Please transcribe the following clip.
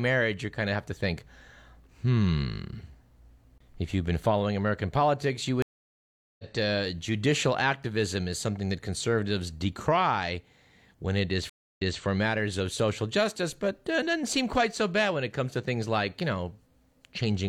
marriage, you kind of have to think, hmm if you've been following American politics, you would uh, judicial activism is something that conservatives decry when it is for matters of social justice, but uh, doesn't seem quite so bad when it comes to things like, you know, changing